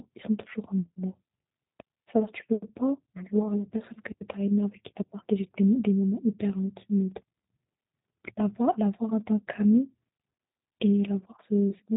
ils sont toujours amoureux. C'est-à-dire, tu peux pas voir la personne que tu as aimée, avec qui tu as partagé des, des moments hyper intimes et tout. La voir, la voir en tant qu'amie et la voir se, se